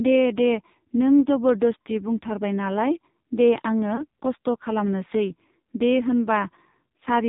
दे दे नों जबरदस्ति बुंथारबाय नालाय दे आङो कस्त' खालामनोसै, दे होनबा